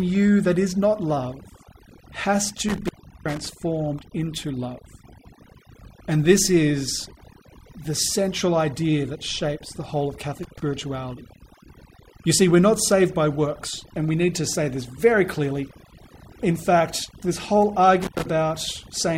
you that is not love has to transformed into love. And this is the central idea that shapes the whole of Catholic spirituality. You see, we're not saved by works, and we need to say this very clearly. In fact, this whole argument about saying